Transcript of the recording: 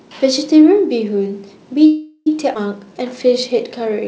Vegetarian Bee Hoon Bee Tai Mak and Fish Head Curry